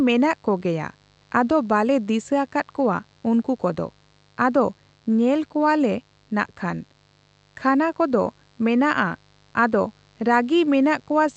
ᱢᱮᱱᱟᱜ ᱠᱚᱜᱮᱭᱟ ᱟᱫᱚ ᱵᱟᱞᱮ ᱫᱤᱥᱟᱹ ᱟᱠᱟᱫ ᱠᱚᱣᱟ ᱩᱱᱠᱩ ᱠᱚᱫᱚ ᱾ ᱟᱫᱚ ᱧᱮᱞ ᱠᱚᱣᱟᱞᱮ ᱱᱟᱜᱠᱷᱟᱱ ᱾ ᱠᱷᱟᱱᱟ ᱠᱚᱫᱚ ᱢᱮᱱᱟᱜᱼᱟ ᱟᱫᱚ ᱨᱟᱜᱤ ᱢᱮᱱᱟᱜ ᱠᱚᱣᱟ